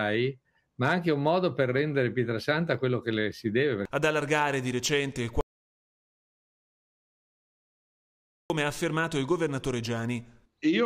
ma anche un modo per rendere Pietrasanta quello che le si deve. Ad allargare di recente il quadro come ha affermato il governatore Gianni.